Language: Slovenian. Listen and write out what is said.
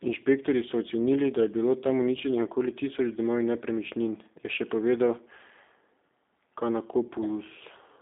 Inšpektorji so ocenili, da je bilo tam uničenih okoli tisoč domov in nepremičnin, je še povedal Kanakopulos.